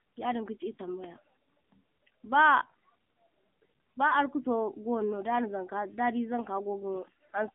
yadin kachi itambaya ba ba harkuso gonano dana zanka dadi zanka gogano hanso